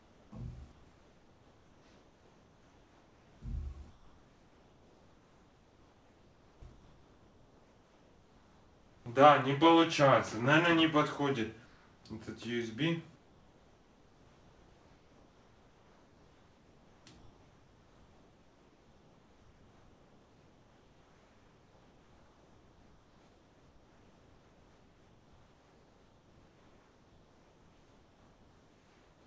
Да, не получается. Наверное, не подходит этот USB.